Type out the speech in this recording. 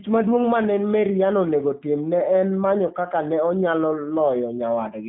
maduong' ma ne Maryann onego otim ne en manyo kaka ne onyalo loyo nyawadgi.